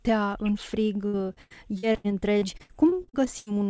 stătea în frig uh, ierni întregi. Cum găsim un